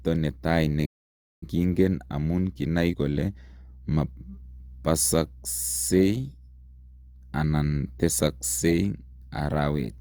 netai negingen amun kinai kole ma posakseng anan tesakseng arawet